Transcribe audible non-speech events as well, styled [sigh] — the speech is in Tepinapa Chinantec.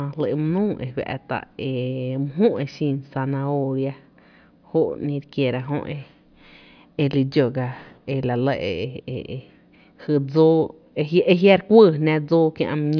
jly’ my nuu e fa’ tá’ emy jü e xin zanahoria jóó re ‘ní’ re kiéra jö e [hesitation] e e la lɇ jy dsóó e jia’ re kuɇɇ jná dsóó kiä’ my